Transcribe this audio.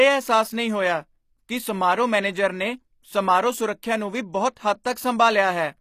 ਅਹਿਸਾਸ ਨਹੀਂ ਹੋਇਆ ਕਿ ਸਮਾਰੋਹ ਮੈਨੇਜਰ ਨੇ ਸਮਾਰੋਹ ਸੁਰੱਖਿਆ ਨੂੰ ਵੀ ਬਹੁਤ ਹੱਦ ਤੱਕ ਸੰਭਾਲਿਆ ਹੈ!